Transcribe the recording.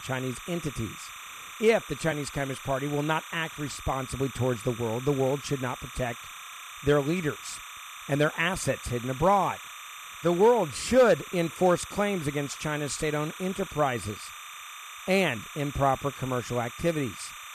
Chinese entities. If the Chinese Communist Party will not act responsibly towards the world, the world should not protect their leaders and their assets hidden abroad. The world should enforce claims against China's state owned enterprises and improper commercial activities,